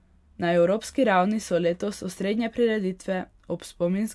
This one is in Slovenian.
Na evropski ravni so letos osrednje prireditve ob spominskem